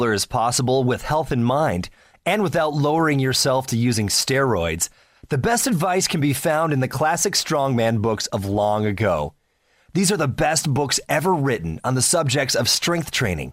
as possible with health in mind and without lowering yourself to using steroids, the best advice can be found in the classic strongman books of long ago. These are the best books ever written on the subjects of strength training,